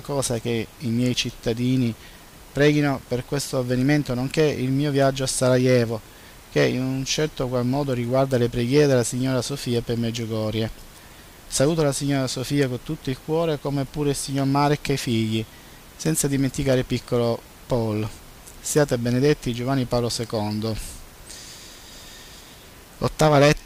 cosa che i miei cittadini Preghino per questo avvenimento nonché il mio viaggio a Sarajevo, che in un certo qual modo riguarda le preghiere della signora Sofia per Meggiugorie. Saluto la signora Sofia con tutto il cuore, come pure il signor Marek e i figli, senza dimenticare il piccolo Paul. Siate benedetti Giovanni Paolo II. Ottava lettera,